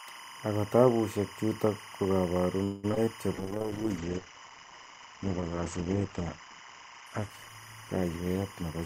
Ako tabushek chutok ko kabarunoik che bo kakuyet ne bo kasubet ab ak ka yweet nebo